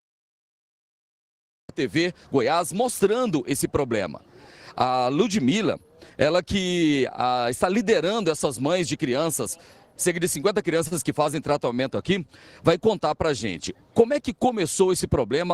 feitas TV Goiás mostrando esse problema. A Ludmilla, ela que a, ah, está liderando essas mães de crianças, cerca de 50 crianças que fazem tratamento aqui, vai contar para a gente como é que começou esse problema